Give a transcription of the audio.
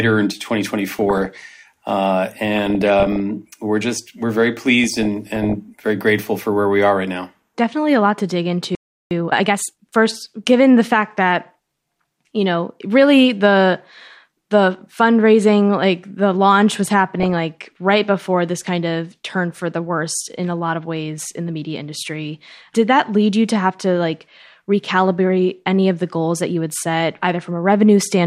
into 2024. Uh, and um, we're just we're very pleased and and very grateful for where we are right now. Definitely a lot to dig into. I guess first, given the fact that you know really the the fundraising, like the launch was happening like right before this kind of turn for the worst in a lot of ways in the media industry. Did that lead you to have to like recalibrate any of the goals that you had set, either from a revenue